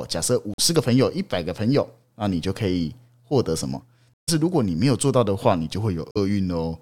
假设五十个朋友，一百个朋友，那你就可以获得什么，是如果你没有做到的话，你就会有厄运哦。